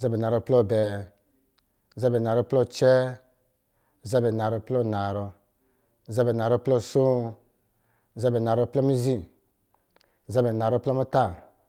abɛɛ, zabɛ anarɔ plɔ acɛɛ, zabɛ anarɔ plɔ anarɔ, zabɛ anarɔ plɔ asoo, zabɛ anarɔ plɔ mizi, zabɛ anarɔ plɔ muta,